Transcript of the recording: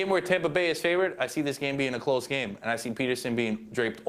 game where Tampa Bay is favored, I see this game being a close game, and I see Peterson being draped